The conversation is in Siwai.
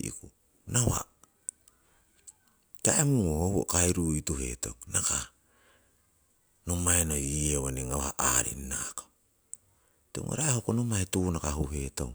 tii mungo ho howo koirui tuheton nakah nommai noi yewoning ngawah noi aringnako. Tiwongori aii hoko nommai tunaka huhetong